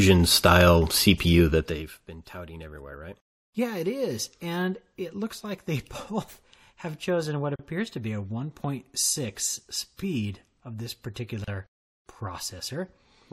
style CPU that they've been touting everywhere, right? Yeah, it is. And it looks like they both have chosen what appears to be a 1.6 speed of this particular processor.